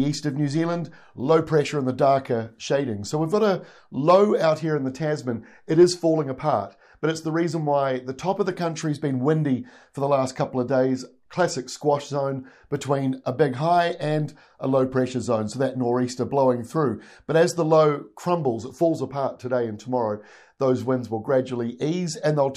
east of New Zealand, low pressure in the darker shading. So we've got a low out here in the Tasman. It is falling apart but it's the reason why the top of the country's been windy for the last couple of days classic squash zone between a big high and a low pressure zone, so that nor'easter blowing through. But as the low crumbles, it falls apart today and tomorrow, those winds will gradually ease and they'll